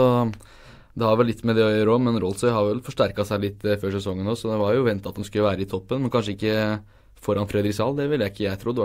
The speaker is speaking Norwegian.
det har vel litt med det å gjøre òg. Men Rollsøy har vel forsterka seg litt før sesongen òg, så det var jo venta at de skulle være i toppen, men kanskje ikke foran Fredriks Hall, Det ville jeg ikke jeg trodd, i